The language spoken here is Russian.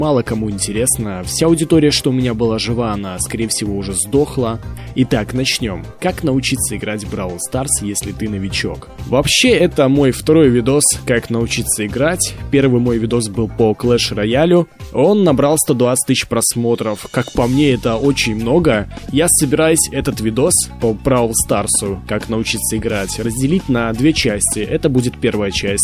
мало кому интересно. Вся аудитория, что у меня была жива, она, скорее всего, уже сдохла. Итак, начнем. Как научиться играть в Brawl Stars, если ты новичок? Вообще, это мой второй видос, как научиться играть. Первый мой видос был по Clash Royale, каналу. Он набрал 120 тысяч просмотров. Как по мне, это очень много. Я собираюсь этот видос по Brawl Старсу, как научиться играть, разделить на две части. Это будет первая часть.